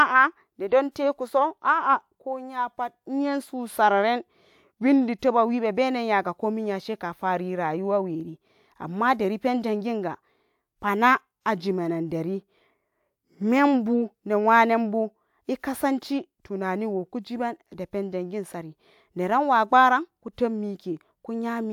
a'a nedon tekuso a'a koyapat inye su sararen vindi teba wibe benen yaga komin ya sheka fariir rayuwaweri, amma deri pen janginga pana ajimenen deri membu wanen bu ikasanci tunaniwo kugiban depen jangin sari neranwa gbaran kutub mike